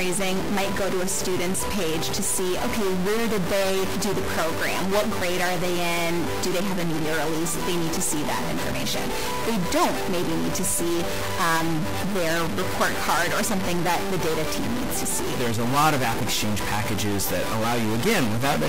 fundraising might go to a student's page to see okay, where did they do the program? What grade are they in? Do they have a media release? they need to see that information. They don't maybe need to see um, their report card or something that the data team needs to see. There's a lot of app exchange packages that allow you, again, without